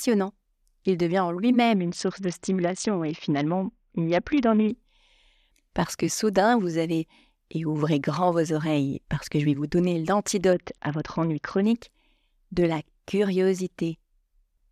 passionnant. Il devient en lui-même une source de stimulation et finalement, il n'y a plus d'ennui. Parce que soudain, vous avez, et ouvrez grand vos oreilles, parce que je vais vous donner l'antidote à votre ennui chronique, de la curiosité